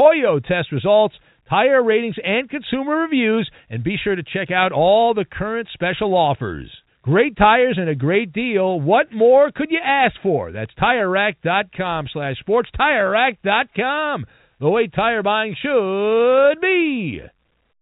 Toyo test results, tire ratings, and consumer reviews, and be sure to check out all the current special offers. Great tires and a great deal. What more could you ask for? That's TireRack.com slash sports. TireRack.com, the way tire buying should be.